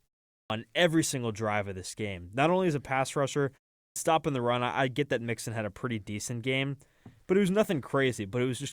on every single drive of this game. Not only as a pass rusher, stopping the run. I, I get that Mixon had a pretty decent game, but it was nothing crazy. But it was just